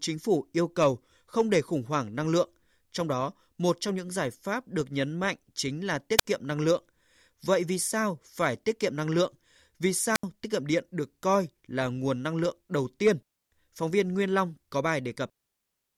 chính phủ yêu cầu không để khủng hoảng năng lượng. Trong đó, một trong những giải pháp được nhấn mạnh chính là tiết kiệm năng lượng. Vậy vì sao phải tiết kiệm năng lượng? Vì sao tiết kiệm điện được coi là nguồn năng lượng đầu tiên? Phóng viên Nguyên Long có bài đề cập